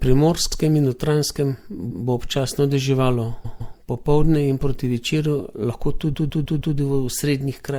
Primorskem in Notranjskem bo občasno deževalo, popoldne in proti večeru lahko tudi v osrednjih